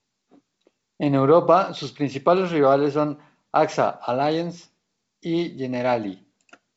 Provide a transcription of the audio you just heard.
En Europa, sus principales rivales son Axa, Allianz y Generali.